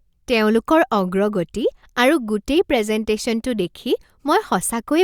তেওঁলোকৰ অগ্ৰগতি আৰু গোটেই প্ৰেজেনটেশ্যনটো দেখি মই সঁচাকৈ